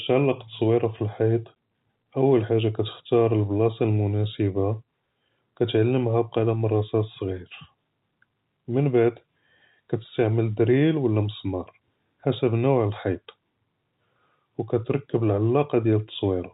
חאגה חאצני נטפי אלדו באש נבקאוו פלאמאן, כנחיידו אלמצבּאח אלקדيم בּאלדווראן חתא כיכרוג', מןבעד כנג'יב אלמצבּאח אלג'דיד